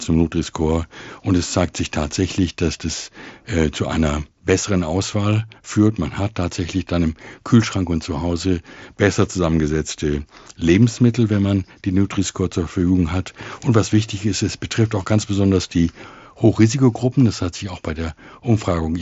zum Nutri-Score. Und es zeigt sich tatsächlich, dass das äh, zu einer besseren Auswahl führt. Man hat tatsächlich dann im Kühlschrank und zu Hause besser zusammengesetzte Lebensmittel, wenn man die Nutri-Score zur Verfügung hat. Und was wichtig ist, es betrifft auch ganz besonders die Hochrisikogruppen. Das hat sich auch bei der Umfragung